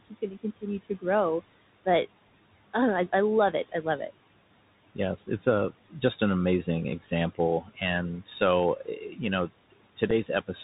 She's going to continue to grow, but oh, I, I love it. I love it. Yes, it's a just an amazing example. And so, eh, you know, today's episode